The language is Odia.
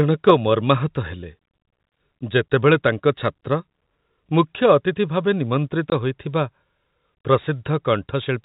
ଜଣକ ମର୍ମାହତ ହେଲେ, ଯେତେବେଳେ ତାଙ୍କ ଛାତ୍ର ମୁଖ୍ୟ ଅତିଥି ଭାବେ ନିମନ୍ତ୍ରିତ ହୋଇଥିବା ପ୍ରସିଦ୍ଧ କଣ୍ଠଶିଳ୍ପୀଙ୍କ